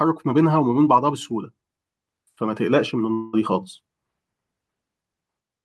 التحرك ما بينها وما بين بعضها بسهولة فما تقلقش من دي خالص